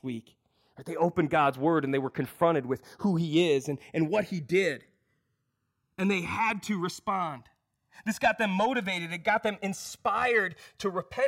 week. Right? They opened God's word and they were confronted with who he is and, and what he did. And they had to respond. This got them motivated, it got them inspired to repent